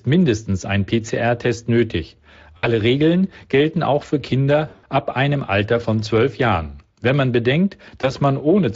mindestens ein PCR-Test nötig. Alle Regeln gelten auch für Kinder ab einem Alter von zwölf Jahren. Wenn man bedenkt, dass man ohne